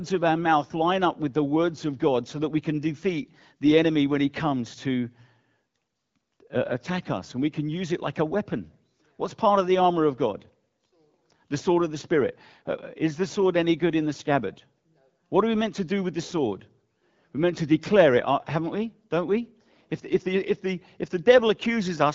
of our mouth line up with the words of God so that we can defeat the enemy when he comes to uh, attack us, and we can use it like a weapon. What's part of the armor of God? The sword of the Spirit. Uh, is the sword any good in the scabbard? What are we meant to do with the sword? We're meant to declare it, uh, haven't we? Don't we? If the, if, the, if, the, if the devil accuses us,